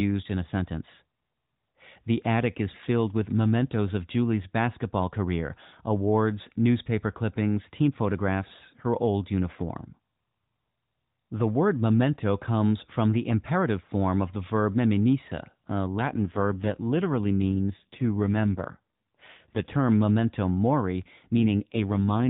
used in a sentence. The attic is filled with mementos of Julie's basketball career, awards, newspaper clippings, team photographs, her old uniform. The word memento comes from the imperative form of the verb meminisse, a Latin verb that literally means to remember. The term memento mori, meaning a reminder